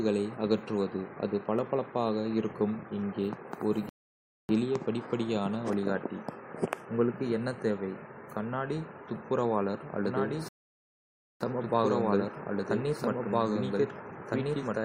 கோடுகளை அகற்றுவது, அது பளபளப்பாக இருக்கும். இங்கே ஒரு எளிய படிப்படியான வழிகாட்டி. உங்களுக்கு என்ன தேவை. கண்ணாடி துப்புரவாளர் அல்லது சம பாகங்கள் தண்ணீர் மற்றும் வினிகர் வீட்டில்